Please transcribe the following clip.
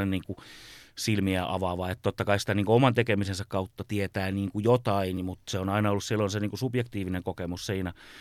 niin kuin silmiä avaava, että totta kai sitä niin kuin oman tekemisensä kautta tietää niin kuin jotain, mutta se on aina ollut silloin se niin kuin subjektiivinen kokemus siinä